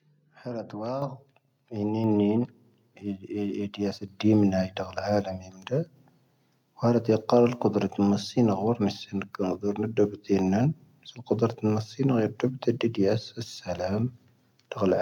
ʰⴰⴳ ʰⵓⵍ ⵏⵉoⵏ ⵏⵉoⵏ ʰⵉⵍ ʰⵜⵉⴰ ⵙ ⴷⵀⵉⴰ ʂ ⴷⵀⵉⴰ ʂ ʰⵉⵎⵏⴰ ʰⴻⵜⴰⴽ ʰⴰʰⴰⵍⴰⵎ ʤ éⵎⴷã. ʰⴰⵊ ʰⴰⴷ ʰⵉⴰ ʰⵇⴰ ʰⴰⵍ ʰⴳ ʰⴰⴷ ʰⴰⵉⵍ ʰⵉⵣ ʰ Pⴰⵜⵙⴻ ⵏ ⵡⴰ ⵡ̛ ʰⴰⵏ ʰⵉⵣ ʰⴰⴽ ʰⴰⵉ ʰⴰⵜ ʰⴰⵜ ʰⴰ ʰⴰⵜⴻ ʰⴰⵍ ʰⴻ ʰⴰⵜⴻ ʰⴰⵏ ʰⴰⵏ ʰⵉ ʰⴰ ʰⴰv ʰⴰ ʰⴰ ʰⴰ ʰⴰ ʰⴰ